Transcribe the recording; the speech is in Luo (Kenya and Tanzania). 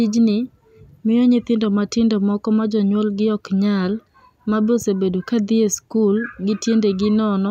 tijni miyo nyithindo matindo moko ma jonyuol gi ok nyal mabe osebedo kadhi e skul gi tiendegi nono